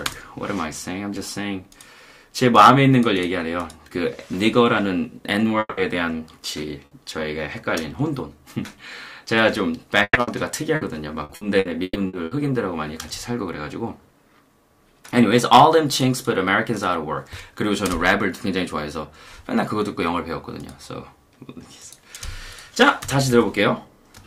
What am I saying? I'm just saying 제 마음에 있는 걸 얘기하래요. 그 니거라는 N-word에 대한 지, 저희가 헷갈린 혼돈. 제가 좀 백그라운드가 특이하거든요. 막 군대 미군들 흑인들하고 많이 같이 살고 그래가지고 Anyways, all them chinks put Americans out of work. 그리고 저는 랩을 굉장히 좋아해서 맨날 그거 듣고 영어를 배웠거든요. So, 자, 다시 들어볼게요.